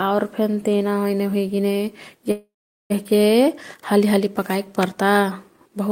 आउर फेन तेनाओईने हुइगिने यह्के हालीहाली पकाईक पर्ता।